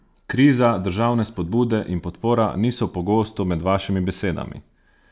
Kriza, državne spodbude in podpora niso pogosto med vašimi besedami.